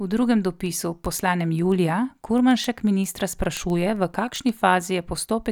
V drugem dopisu, poslanem julija, Kurmanšek ministra sprašuje, v kakšni fazi je postopek